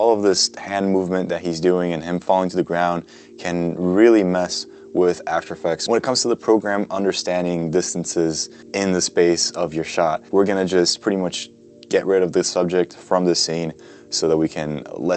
all of this hand movement that he's doing and him falling to the ground can really mess with After Effects. When it comes to the program, understanding distances in the space of your shot, we're gonna just pretty much get rid of the subject from the scene so that we can let